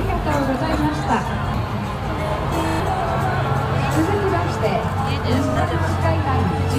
りがとうございました続きまして西城ス海岸